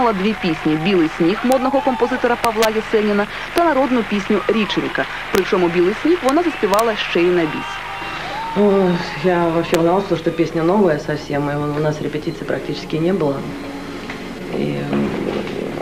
дві пісні Білий сніг модного композитора Павла Єсеніна та народну пісню Річенька. Причому білий сніг вона заспівала ще й на біс. Ну, я вообще волновалась, что песня новая совсем, и у нас репетиции практически не было. И